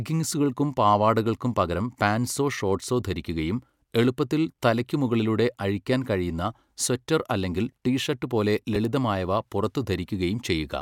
ലെഗ്ഗിങ്സുകൾക്കും പാവാടകൾക്കും പകരം പാന്റ്സോ ഷോർട്ട്സോ ധരിക്കുകയും എളുപ്പത്തിൽ തലക്കുമുകളിലൂടെ അഴിക്കാൻ കഴിയുന്ന സ്വെറ്റർ അല്ലെങ്കിൽ ടി ഷർട്ട് പോലെ ലളിതമായവ പുറത്ത് ധരിക്കുകയും ചെയ്യുക.